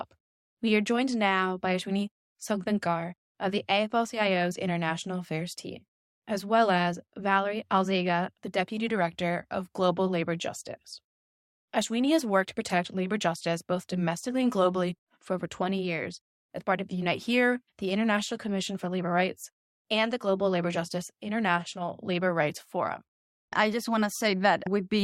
Cup. We are joined now by Ashwini Sukthankar of the AFL CIO's International Affairs team, as well as Valerie Alzaga, the Deputy Director of Global Labor Justice. Ashwini has worked to protect labor justice both domestically and globally for over 20 years as part of Unite Here, the International Commission for Labor Rights, and the Global Labor Justice International Labor Rights Forum. I just want to say that we've